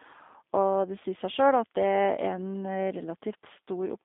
Og det sier seg sjøl at det er en relativt stor